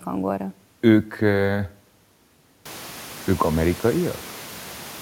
angolra. Ők, ők amerikaiak?